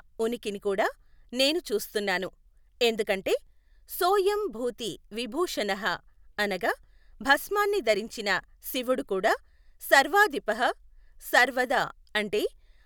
ఉనికిని కూడా నేను చూస్తున్నాను, ఎందుకంటే, సోయం భూతి విభూషణః అనగా భస్మాన్ని ధరించిన శివుడు కూడా సర్వాధిపః సర్వదా అంటే,